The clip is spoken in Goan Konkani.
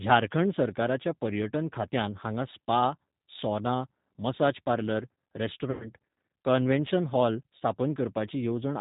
झारखंड सरकाराच्या पर्यटन खात्यान हांगा spa, sauna, massage parlour, restaurant, convention hall स्थापन करपाची येवजण